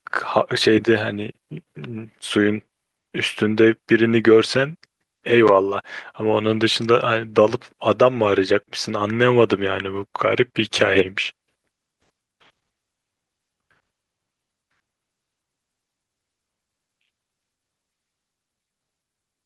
ha- şeyde hani m, suyun üstünde birini görsen eyvallah. Ama onun dışında hani dalıp adam mı arayacakmışsın anlayamadım yani bu garip bir hikayeymiş.